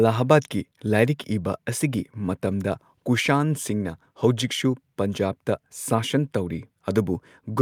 ꯑꯜꯂꯥꯍꯕꯥꯗꯀꯤ ꯂꯥꯏꯔꯤꯛ ꯏꯕ ꯑꯁꯤꯒꯤ ꯃꯇꯝꯗ ꯀꯨꯁꯥꯟꯁꯤꯡꯅ ꯍꯧꯖꯤꯛꯁꯨ ꯄꯟꯖꯥꯕꯇ ꯁꯥꯁꯟ ꯇꯧꯔꯤ ꯑꯗꯨꯕꯨ